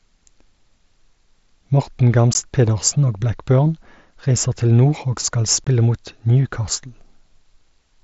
Morten Gamst Pedersen og Blackburn reiser til nord og skal spille mot Newcastle.